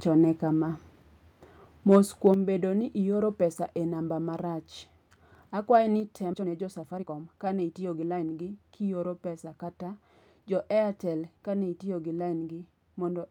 wachone kama. Mos kuom bedo ni ioro pesa e namba marach. Akwaye ni tem gocho ne jo Safaricom ka ne itiyo gi lain gi kioro pesa kata jo Airtel kane itiyo gi lain gi mondo